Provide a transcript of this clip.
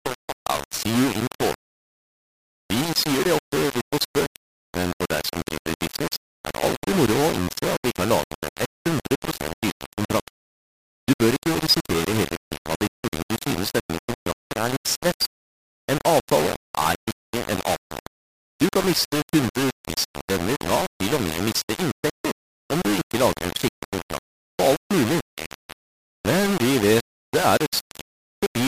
på den pakken. I'll see you in court. Vi sier det ofte litt på spøk, men for deg som driver business, er det aldri moro å innse at du ikke har laget en 100 gyldig kontrakt. Du bør ikke risikere hele firmaet ditt fordi du synes dette med kontrakter er litt stress. En avtale er ikke en avtale. Du kan miste kunder, miste venner, ja, til og med miste inntekter om du ikke lager en skikkelig kontrakt, på alt mulig, egentlig. Men vi vet det er et styr.